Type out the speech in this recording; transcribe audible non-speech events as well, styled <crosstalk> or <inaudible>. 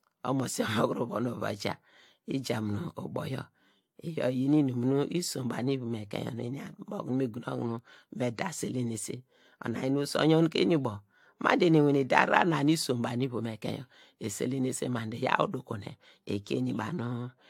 <unintelligible> omosi <laughs> ovon wor ova mo ja, ija mu nu ubo yor, iyor iyin inum nu isom banu ivom ekein nu eni abo me gunu okunu eni me da slenese onu- oyan oso oyon ke eni ubo ma dor eni ewane da ahrar na isom banu ivom ekein yor eselenese ma dor iyaw udukune ikie eni banu